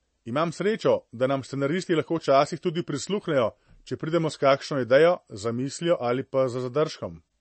Imamo srečo, da nam scenaristi lahko včasih tudi prisluhnejo, če pridemo s kakšno idejo, zamislijo ali pa z zadržkom.